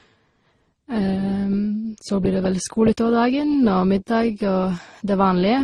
Så blir det vel skole utover dagen og middag og det vanlige.